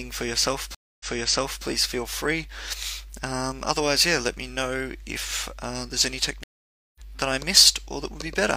for yourself, please feel free. Um, otherwise, yeah, let me know if uh, there's any technique that I missed or that would be better.